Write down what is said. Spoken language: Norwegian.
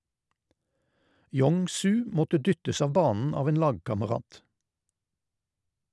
Yong-su måtte dyttes av banen av en lagkamerat.